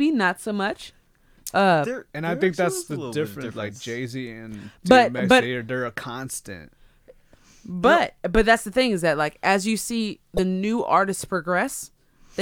not so much. Uh, and I think that's the difference. Like Jay Z and but, DMX, but they're, they're a constant. But yep. but that's the thing is that like as you see the new artists progress, they